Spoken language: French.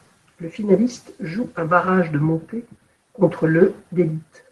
Le finaliste joue un barrage de montée contre le d'Élite.